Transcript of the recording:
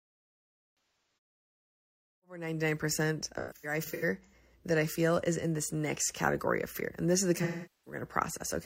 I, but for me, again, in my life, over 99% of the fear I fear that I feel is in this next category of fear. And this is the kind to process,